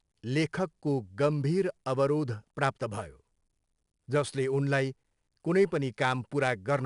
लेखकको गम्भीर अवरोध प्राप्त भयो, जसले उनलाई कुनै पनि काम पुरा